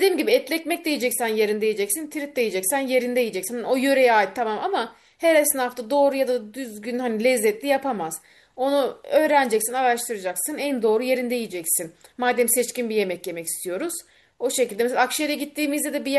dediğim gibi etli ekmek de yiyeceksen yerinde yiyeceksin. Trit de yiyeceksen yerinde yiyeceksin. Hani O yöreye ait tamam ama her esnaf da doğru ya da düzgün hani lezzetli yapamaz. Onu öğreneceksin, araştıracaksın. En doğru yerinde yiyeceksin. Madem seçkin bir yemek yemek istiyoruz. O şekilde mesela Akşehir'e gittiğimizde de bir